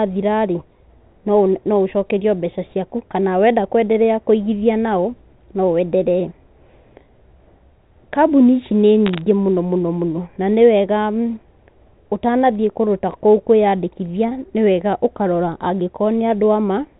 thira rĩ, no ũcokerio mbeca ciaku kana wenda kũigithia na ombeca ciaku kana wenda kũ endelea kũigithia na o, no ũ endelee. Kambuni ici nĩ nyingĩ mũno mũno na nĩ wega ũtanathiĩ kũndũ ta kũu kwĩnyandĩkithia nĩ wega ũkarora angĩkorwo nĩ andũ amaa,